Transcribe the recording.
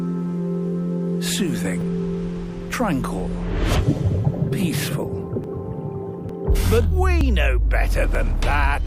lagoon, soothing, tranquil, peaceful. But we know better than that.